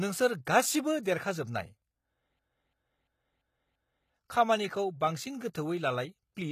नोंसोर गासिबो देरखाजोबनाय! खामानिखौ बांसिन गोथौवै लालाय,